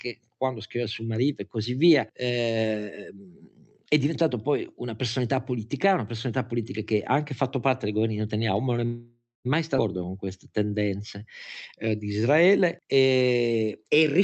quando scriveva sul marito e così via. Eh, è diventato poi una personalità politica, una personalità politica che ha anche fatto parte del governo di Netanyahu, ma non è mai stato d'accordo con queste tendenze eh, di Israele, e, è